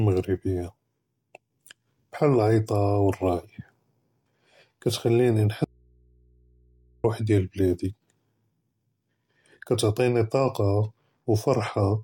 אֶלְמַגְרִיבִיָּה בְּחַאל אֶלְעַיְטָה וְאֶלרַאי, כַּאתְכַלִּינִי נְחַס דִּיַאל בְּלַדִי, כַּאתְעְטִינִי טַאקַא וְאֶלְפַרְחָה